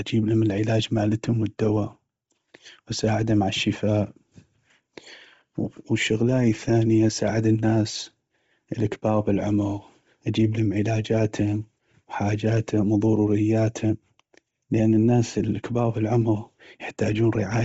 اجيبلم العلاج والدوا واساعدم عالشفاء، و الشغلاي الثانية اساعد الناس الكباغ بالعمغ اجيبلم علاجاتم وحاجاتم وضرورياتم لان الناس الكباغ بالعمغ يحتاجون رعاية